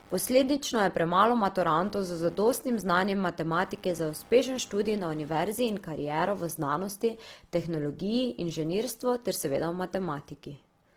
Posledično je premalo maturantov z zadostnim znanjem matematike za uspešen študij na univerzi in kariero v znanosti, tehnologiji, inženirstvu ter seveda v matematiki.